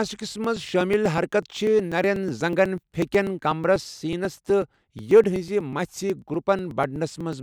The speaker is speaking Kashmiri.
جمناسٹکسَس منٛز شٲمِل حرکتہٕ چھِ نٔرٮ۪ن، زنٛگَن، پھیکٮ۪ن، کمرس، سینَس تہٕ یٔڑ ہنز مَژھہِ گروپن بڑنَس منٛز